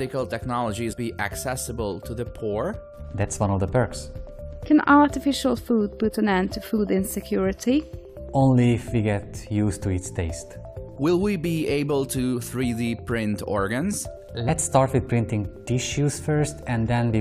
medical technologies be accessible to the poor? That's one of the perks. Can artificial food put an end to food insecurity? Only if we get used to its taste. Will we be able to 3D print organs? Let's start with printing tissues first and then we